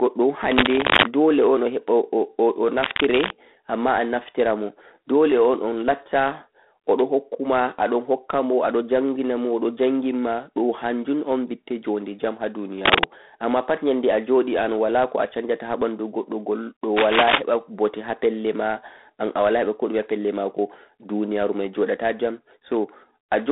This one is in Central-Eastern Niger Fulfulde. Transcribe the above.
goɗɗo hande dole o naftire amma anaftiramodole'on on latta oɗon hokkuma oɗon hukkuma, aɗon janginamo oɗon jangine bo hanjun'on junde jam ha duniyaru amma pat nyande an'ajoɗe walako'a sanjata ha ɓandu goɗɗo, goɗɗo wala heɓa bote ha pellema an'awala koɗumi ha pelle mako duniyaru mai joɗata jam,